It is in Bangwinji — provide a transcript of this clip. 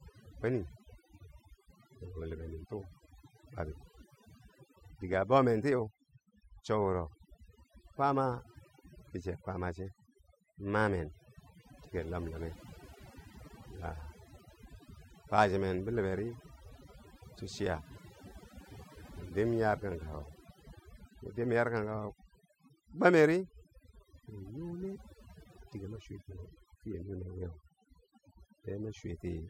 min kweni mi ki bi libe mi tuu n kwabi, dige a bomentiyeu, cho wuro Kwaana ki che kwaama che ma men dige lomlome la kwa chimen biliberi cho chiya riyo dim yarkankako, nyo dim yarkankako gwamme ri, mi nune dige ma chwitiyeu fiye nune wiyeu be ma chwiti.